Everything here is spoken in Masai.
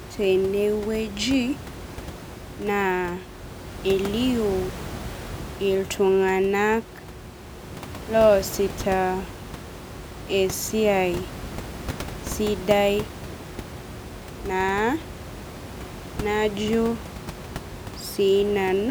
tenewueji naa elio iltunganak loosita esiai sidai naa najo si nanu